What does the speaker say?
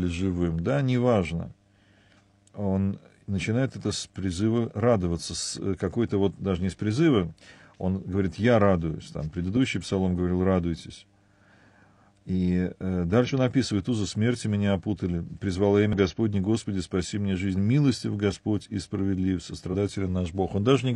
живым. Да, неважно. Он начинает это с призыва радоваться. С э, какой-то вот, даже не с призыва. Он говорит, я радуюсь. Там предыдущий псалом говорил, радуйтесь. И э, дальше он описывает, «Узы смерти меня опутали, призвало имя Господне, Господи, спаси мне жизнь, милостив Господь и справедлив, сострадателен наш Бог». Он даже не